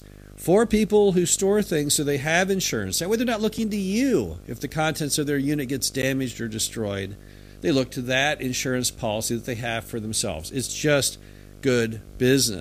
for people who store things so they have insurance. That way they're not looking to you if the contents of their unit gets damaged or destroyed. They look to that insurance policy that they have for themselves. It's just good business.